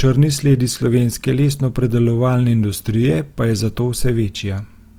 črni sledi slovenske lesnopredelovalne industrije, pa je zato vse večja.